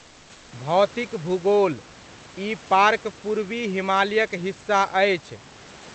भौतिक भूगोलः ई पार्क पूर्वी हिमालयक हिस्सा अछि।